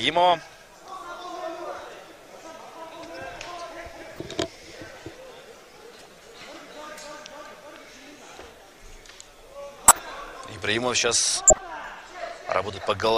Ибрагимова. Ибрагимов сейчас работает по